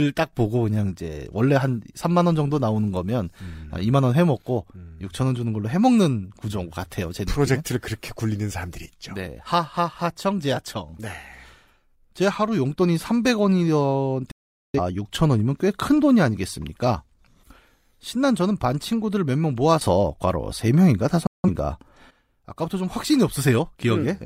딱 보고 그냥 이제 원래 한 3만 원 정도 나오는 거면 음. 2만 아, 원 해먹고 음. 6천 원 주는 걸로 해먹는 구조 인것 같아요. 제 프로젝트를 그렇게 굴리는 사람들이 있죠. 네, 하하하청 제하청. 네. 제 하루 용돈이 3 0 0원이던대니까 6천 원이면 꽤 큰 돈이 아니겠습니까? 신난 저는 반 친구들을 몇 명 모아서 과로 3명인가 5명인가 아까부터 좀 확신이 없으세요 기억에